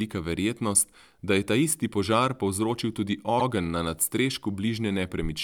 velika verjetnost, da je taisti požar povzročil tudi ogenj na nadstrešku bližnje nepremičnine,